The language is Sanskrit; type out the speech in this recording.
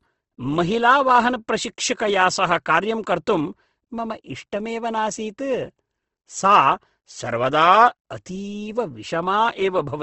महिलावाहनप्रशिक्षिकया सह कार्यं कर्तुं मम इष्टमेव नासीत्। सा सर्वदा अतीव विषमा एव